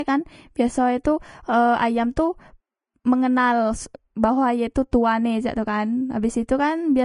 e kan biasoe tu e ayam tu mengenal bahwa ye tu tuane cak tu kan abes itu kan